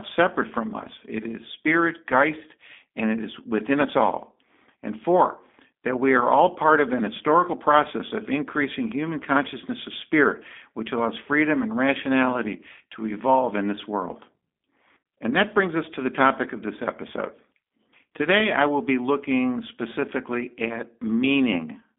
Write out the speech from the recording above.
separate from us. It is spirit, Geist, and it is within us all. And four, that we are all part of an historical process of increasing human consciousness of spirit, which allows freedom and rationality to evolve in this world. And that brings us to the topic of this episode. Today, I will be looking specifically at meaning.